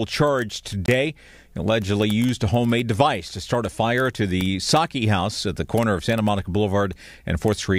charge today allegedly used a homemade device to start a fire to the Sake House at the corner of Santa Monica Boulevard and 4th Street